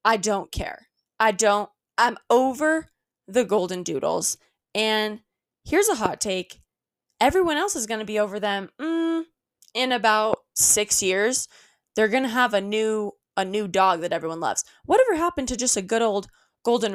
I don't care. I don't, I'm over the golden doodles. And here's a hot take everyone else is going to be over them mm, in about six years. They're going to have a new, a new dog that everyone loves. Whatever happened to just a good old golden